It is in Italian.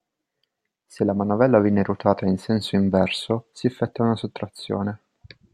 Se la manovella viene ruotata in senso inverso, si effettua una sottrazione.